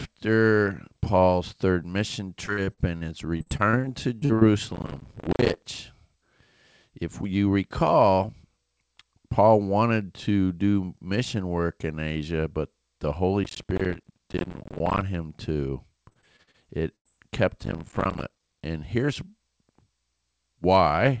after Paul's third mission trip and his return to Jerusalem, which, if you recall, Paul wanted to do mission work in Asia, but the Holy Spirit didn't want him to. It kept him from it. And here's why,